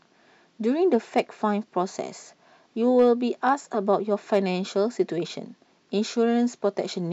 during the fact find process you will be asked about your financial situation insurance protection